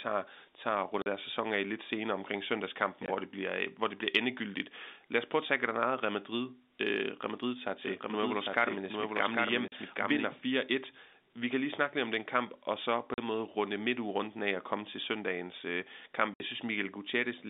tager, tager rundt deres sæson af lidt senere omkring søndagskampen, ja. hvor, det bliver, øh, hvor det bliver endegyldigt. Lad os prøve at tage Granada Real Madrid. Øh, Real Madrid tager til Nuevo Los Cármenes, mit gamle hjem, vinder 4-1 vi kan lige snakke lidt om den kamp, og så på den måde runde midtugerunden af og komme til søndagens øh, kamp. Jeg synes, Miguel Gutierrez